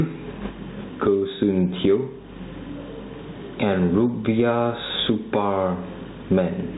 Goh Soon Tioe and Rubiah Suparman